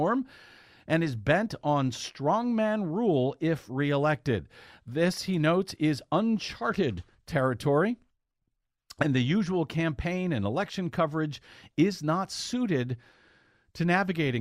and is bent on strongman rule if reelected. This, he notes, is uncharted territory. And the usual campaign and election coverage is not suited to navigating